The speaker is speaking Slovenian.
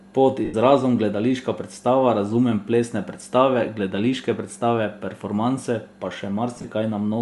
Pod izrazom gledališka predstava razumem plesne predstave, gledališke predstave, performanse pa še marsikaj na